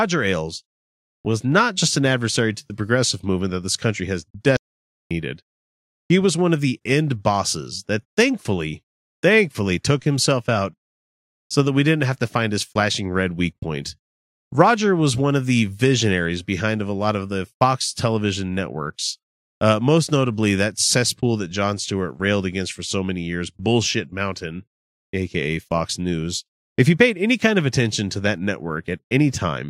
Roger Ailes was not just an adversary to the progressive movement that this country has desperately needed. He was one of the end bosses that thankfully, thankfully took himself out so that we didn't have to find his flashing red weak point. Roger was one of the visionaries behind of a lot of the Fox television networks. Uh, most notably, that cesspool that Jon Stewart railed against for so many years, Bullshit Mountain, aka Fox News. If you paid any kind of attention to that network at any time,